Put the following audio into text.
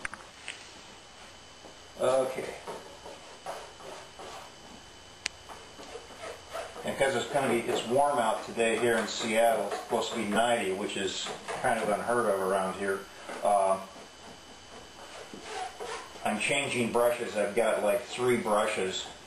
Okay. And because it's going to be, it's warm out today here in Seattle, it's supposed to be 90, which is kind of unheard of around here. Uh, I'm changing brushes. I've got like three brushes